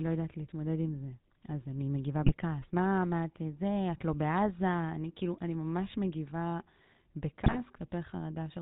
לא יודעת להתמודד עם זה. אז אני מגיבה בכעס. מה, מה את זה, את לא בעזה? אני כאילו, אני ממש מגיבה בכעס כלפי חרדה של